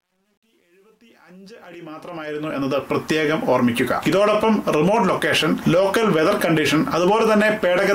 അഞ്ഞൂറ്റി എഴുപത്തി അഞ്ച് അടി മാത്രമായിരുന്നു എന്നത് പ്രത്യേകം ഓർമ്മിക്കുക ഇതോടൊപ്പം remote location local weather condition അതുപോലെ തന്നെ പേടകത്തിന്റെ